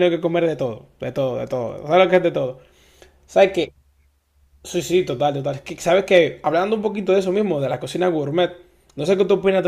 que comer de todo, de todo, de todo. ¿Sabes lo que es de todo? ¿Sabes qué? Sí, sí, total, total. Es que, ¿sabes que Hablando un poquito de eso mismo, de la cocina gourmet, no sé qué tú opinas de